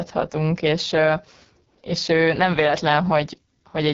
maradhatunk, és, ö, és ö, nem véletlen, hogy, hogy egy